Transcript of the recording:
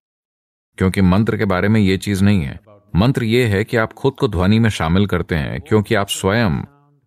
क्योंकि मंत्र के बारे में ये चीज़ नहीं है मंत्र ये है कि आप खुद को ध्वनि में शामिल करते हैं क्योंकि आप स्वयं